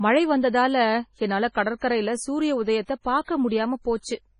மழை வந்ததால என்னால கடற்கரைல சூரிய உதயத்த பாக்க முடியாம போச்சு